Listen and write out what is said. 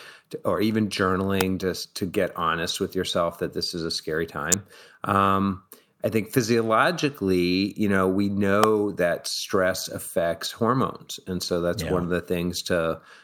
to or even journaling just to get honest with yourself that this is a scary time um, I think physiologically, you know, we know that stress affects hormones. And so that's yeah. one of the things to